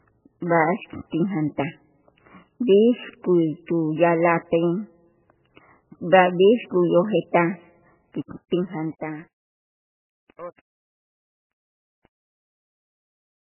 b'a'ax tinjantaj, b'ix käy tuya'lajten b'a b'ix kutojetaj tinjantaj t'ot' tinjantaj yux.